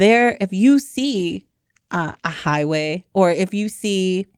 there, if you see uh, a highway or if you see